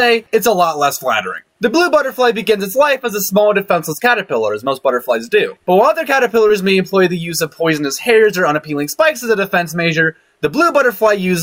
say, it's a lot less flattering. The blue butterfly begins its life as a small defenseless caterpillar, as most butterflies do. But while other caterpillars may employ the use of poisonous hairs or unappealing spikes as a defense measure, the blue butterfly uses